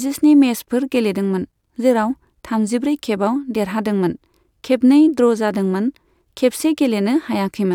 थामजिस्नि मेचफोर गेलेदोंमोन, जेराव थामजिब्रै खेबाव देरहादोंमोन, खेबनै ड्र' जादोंमोन, खेबसे गेलेनो हायाखैमोन।